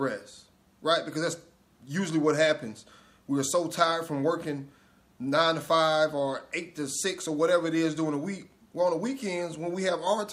rest, right? Because that's usually what happens. We are so tired from working nine to five or eight to six or whatever it is during the week. Well, on the weekends, when we have our